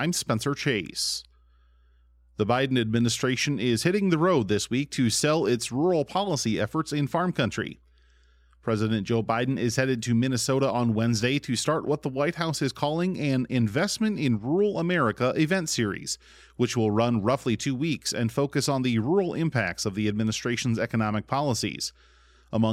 I'm Spencer Chase. The Biden administration is hitting the road this week to sell its rural policy efforts in farm country. President Joe Biden is headed to Minnesota on Wednesday to start what the White House is calling an Investment in Rural America event series, which will run roughly two weeks and focus on the rural impacts of the administration's economic policies. Among